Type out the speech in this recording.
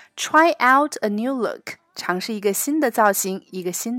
，try out a new look。尝试一个新的造型，一个新的